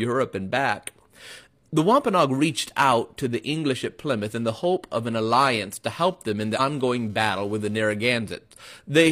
Europe and back. The Wampanoag reached out to the English at Plymouth in the hope of an alliance to help them in the ongoing battle with the Narragansetts. They